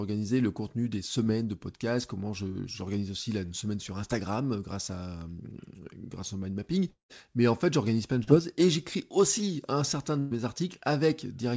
j'organisais le contenu des semaines de podcast, comment j'organise aussi la semaine sur Instagram euh, grâce à grâce au mind mapping, mais en fait j'organise plein de choses et j'écris aussi un certain de mes articles avec directement